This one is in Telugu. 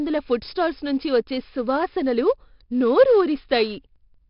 సందుల ఫుడ్ స్టాల్ల్స్ నుంచి వచ్చే సువాసనలు నోరు ఊరిస్తాయి!